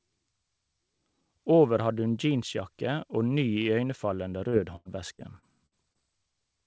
Over hadde hun jeansjakke og ny iøynefallende rød håndveske.